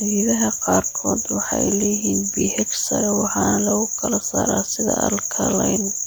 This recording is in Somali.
Ciidaha qaarkood waxay leeyihiin pH sare waxaana lagu kala saaraa sida alkaline.